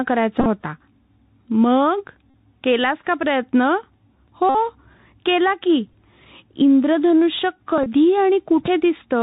करायचा होता मग केलास का प्रयत्न हो केला की इंद्रधनुष्य कधी आणि कुठे दिसतं